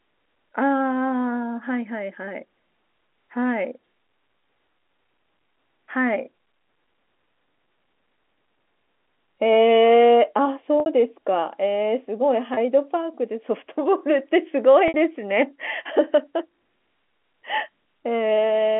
ああ、はい、はい、はい。はい、はい。えー、あ、そうですか。えー、すごい。ハイドパークでソフトボールってすごいですね。え